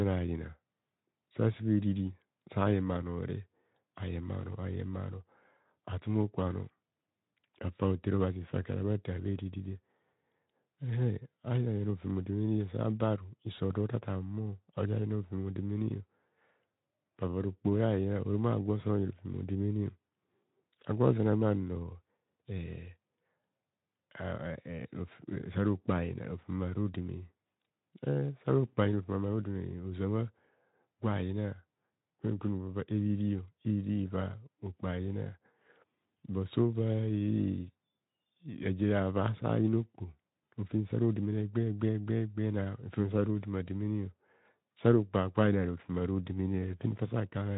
ayina sa sebha eriri sayen bhanore ayenhbenor ayenbhanor atumukwaru afa hotere obhazi fa kara bhata bharirire ehe ayina yina rofem hodemene sa baru isoode tarta bho aying rofem ode: mene apaulara okpohore ayina rofem odemene apavara okpohore ayina orom agwo osonyi, rofem odemene agwo orozena mmanor eheheh rofem sara okpo ayina rofem a’rodemene em sara okpoho a yina rofem a’marodemene ozoma gwa a’yina kwen kwen ova va iriri va iva okpo ayina bur so va eee raje rava sayina okpo rofem sa rodemene egba o egba egba egba na rofem sa rode ma demene sara okpo agba yina rofem aro demene bheven ba sa ka